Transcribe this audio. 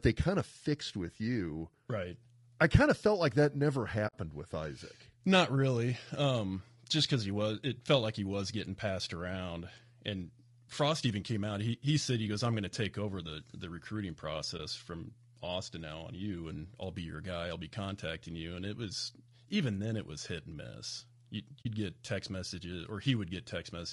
they kind of fixed with you. Right. I kind of felt like that never happened with Isaac. Not really. Um, just because he was, it felt like he was getting passed around. And Frost even came out. He he said he goes, I'm going to take over the the recruiting process from Austin now on you, and I'll be your guy. I'll be contacting you. And it was even then, it was hit and miss. You, you'd get text messages, or he would get text messages